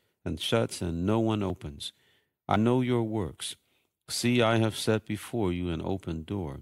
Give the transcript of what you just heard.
and shuts and no one opens. I know your works. See, I have set before you an open door,